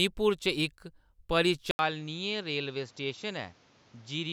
मणिपुर च इक परिचालनीय रेलवे स्टेशन ऐ,